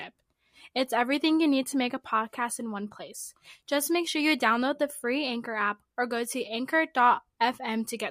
It's everything you need to make a podcast in one place. Just make sure you download the free Anchor app or go to anchor.fm to get